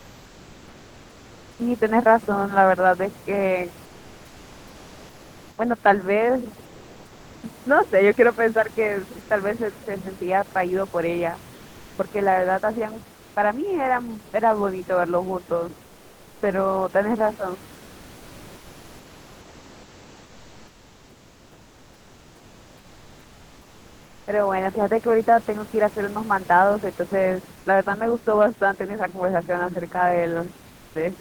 Sí, tenés razón, la verdad es que, bueno, tal vez, no sé, yo quiero pensar que sí, tal vez se, se sentía atraído por ella, porque la verdad hacían, para mí eran, era bonito verlos juntos, pero tenés razón. Pero bueno, fíjate que ahorita tengo que ir a hacer unos mandados, entonces la verdad me gustó bastante nuestra conversación acerca del, de este